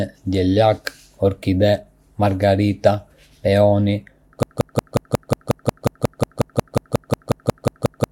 diellakë, orkide, margarita, peoni, kopshtet